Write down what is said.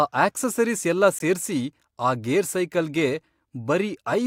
accessories ಎಲ್ಲಾ ಸೇರ್ಸಿ ಆ ಗೇರ್ ಸೈಕಲ್ಗೆ ಬರೀ